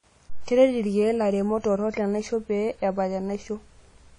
Keret ilkeek lamerak torok lenaisho pee epal enaisho.